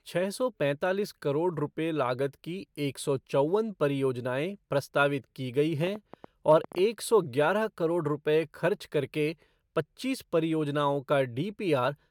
छः सौ पैंतालीस करोड़ रूपए लागत की एक सौ चौवन परियोजनाएं प्रस्तावित की गई है और एक सौ ग्यारह करोड़ रूपए खर्च करके पच्चीस परियोजनाओं का डीपीआर